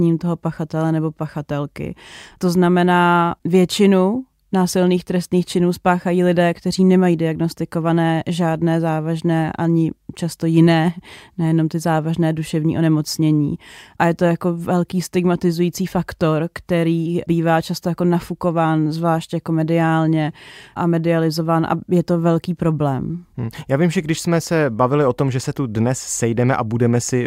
toho pachatele nebo pachatelky. To znamená většinu násilných trestných činů spáchají lidé, kteří nemají diagnostikované žádné závažné ani často jiné, nejenom ty závažné duševní onemocnění. A je to jako velký stigmatizující faktor, který bývá často jako nafukován, zvlášť jako mediálně a medializován a je to velký problém. Hm. Já vím, že když jsme se bavili o tom, že se tu dnes sejdeme a budeme si